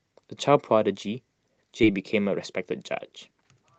A child prodigy James became A respected judge